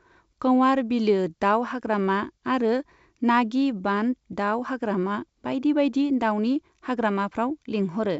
कंवार बिलो दाउ हाग्रामा आरो नागी बान्ध दाउ हाग्रामा बायदि बायदि दाउनि हाग्रामाफ्राव लेंहरो।